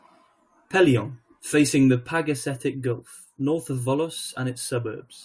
Pelion, facing the Pagasetic Gulf, north of Volos and its suburbs.